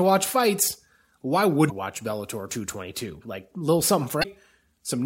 watch fights, why wouldn't watch Bellator 222? Like a little something for some